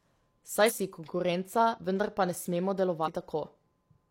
Saj si konkurenca, vendar pa ne smemo delovati tako.